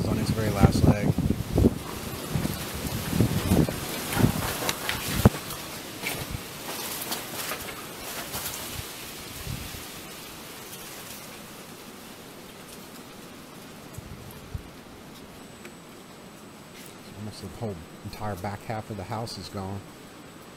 on its very last leg. Almost the whole entire back half of the house is gone.